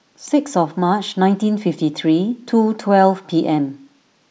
six of March nineteen fifty three two twelve P M